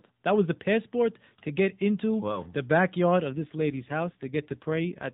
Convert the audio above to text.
That was the passport to get into Whoa. the backyard of this lady's house to get to pray at